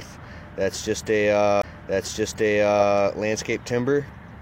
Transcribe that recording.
That's just a uh, landscape timber.